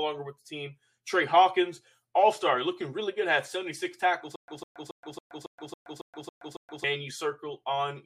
longer with the team. Trey Hawkins, all star, looking really good, had 76 tackles man you circle on